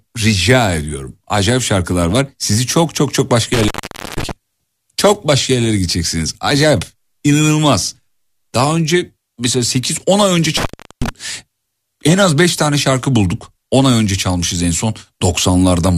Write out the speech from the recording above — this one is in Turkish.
Rica ediyorum. Acayip şarkılar var. Sizi çok çok çok başka Çok başka yerlere gideceksiniz. Acayip. İnanılmaz. Daha önce mesela 8-10 ay önce en az 5 tane şarkı bulduk. 10 ay önce çalmışız en son. 90'lardan